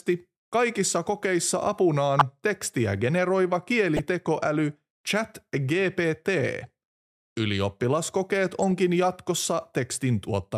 kaikissa kokeissa apunaan tekstiä generoiva kielitekoäly ChatGPT. Ylioppilaskokeet onkin jatkossa tekstin tuottamisen